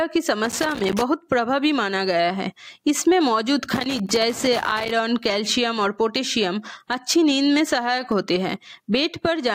की समस्या में बहुत प्रभावी माना गया है इसमें मौजूद खनिज जैसे आयरन कैल्शियम और पोटेशियम अच्छी नींद में सहायक होते हैं बेड पर